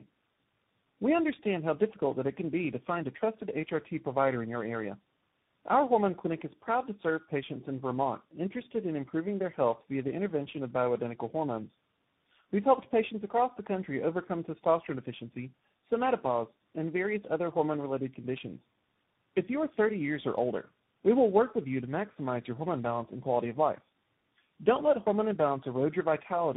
We understand how difficult that it can be to find a trusted HRT provider in your area. Our hormone clinic is proud to serve patients in Vermont interested in improving their health via the intervention of bioidentical hormones. We've helped patients across the country overcome testosterone deficiency, somatopause, and various other hormone related conditions. If you are 30 years or older, we will work with you to maximize your hormone balance and quality of life. Don't let hormone imbalance erode your vitality